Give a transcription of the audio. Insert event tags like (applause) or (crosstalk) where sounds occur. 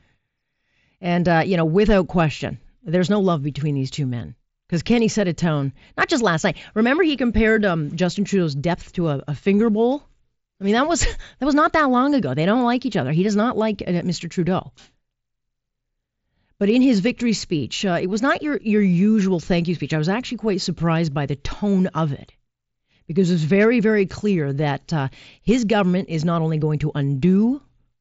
And, uh, you know, without question, there's no love between these two men because Kenney set a tone, not just last night. Remember, he compared um, Justin Trudeau's depth to a, a, finger bowl. I mean, that was (laughs) that was not that long ago. They don't like each other. He does not like uh, Mr. Trudeau. But in his victory speech, uh, it was not your your usual thank you speech. I was actually quite surprised by the tone of it because it's very, very clear that uh, his government is not only going to undo